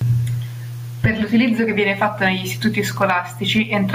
Per l'utilizzo che viene fatto negli istituti scolastici entrambe